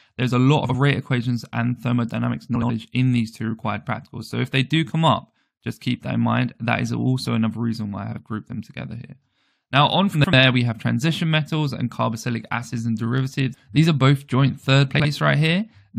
there's a lot of rate equations and thermodynamics knowledge in these two required practicals. So if they do come up, just keep that in mind. That is also another reason why I have grouped them together here. Now on from there, we have transition metals and carboxylic acids and derivatives. These are both joint third place right here.